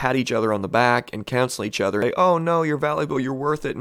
pat each other on the back and counsel each other say, oh no, you're valuable, you're worth it, and